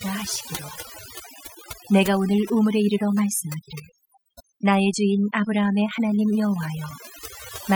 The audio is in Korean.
하시기로 내가 오늘 우물에 이르러 말씀하기를 나의 주인 아브라함의 하나님 여호와여